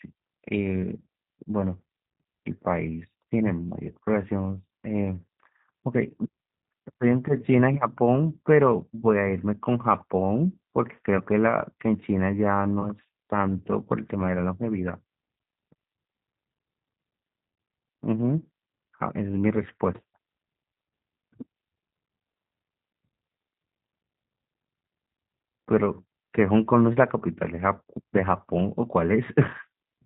Eh, bueno, el país tiene mayor población. eh, ok, estoy entre China y Japón, pero voy a irme con Japón porque creo que, la, que en China ya no es tanto por el tema de la longevidad. Ujú. Ja- esa es mi respuesta. Pero, ¿que Hong Kong no es la capital de Jap- de Japón o cuál es?